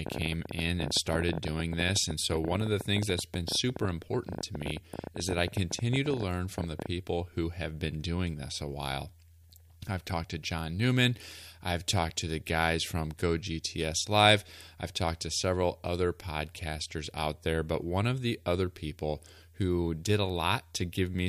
came in and started doing this. And so, one of the things that's been super important to me is that I continue to learn from the people who have been doing this a while. I've talked to John Newman. I've talked to the guys from Go GTS Live. I've talked to several other podcasters out there. But one of the other people who did a lot to give me